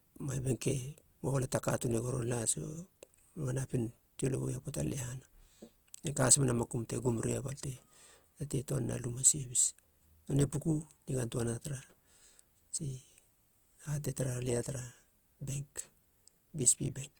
Mai benk e moa bala ta katuun go ron la so lie manapin tiolegoi a poata lehana ne ka has mena makum te gum ria bate taten toan na luma sebis. Nonei puku, nigan toana tara tsi hahatate tara lia tara benk, bsp benk.